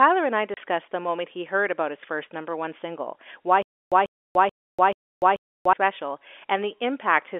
Tyler and I discussed the moment he heard about his first number one single, why special, and the impact his